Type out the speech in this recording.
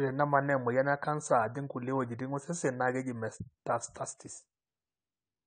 tenemanaa emoyian ecanser ajing kulie weujitin osesen, na keji metastasis.